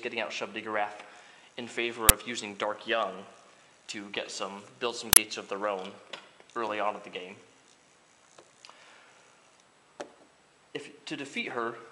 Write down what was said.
getting out Shub-Niggurath in favor of using Dark Young to get some, build some gates of their own early on in the game, if to defeat her,